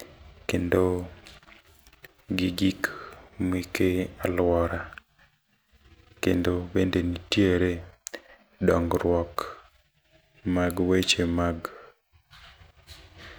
Kendo gi gik meke alwora. Kendo bende nitiere dongruok mag weche mag